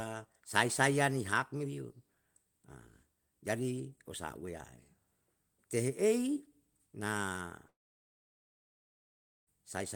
sa sai saiya ni hak me riyo jadi osa'aweya'e, tehe ei na sai